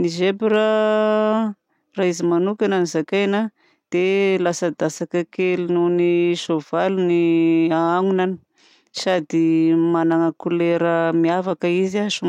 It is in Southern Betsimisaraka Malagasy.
zebra raha izy manokana no zakaina dia latsadatsaka kely noho ny soavaly ny anonany sady manana couleur miavaka izy